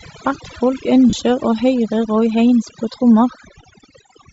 At folk ønskjer å høyre Roy Haynes på trommer.